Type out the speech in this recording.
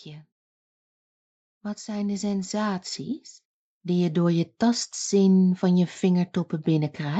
je? Wat zijn de sensaties die je door je tastzin van je vingertoppen binnenkrijgt?